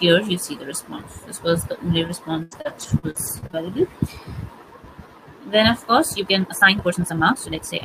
here you see the response. This was the only response that was available. Then of course you can assign the person some marks. So let's say I